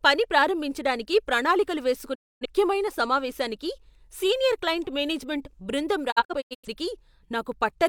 పని ప్రారంభించటానికి ప్రణాళికలు వేసుకోనే ముఖ్యమైన సమావేశానికి సీనియర్ క్లయింట్ మేనేజ్మెంట్ బృందం రాకపోయేసరికి నాకు పట్టరాని